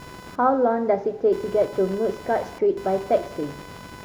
how long does it take to get to Muscat Street by taxi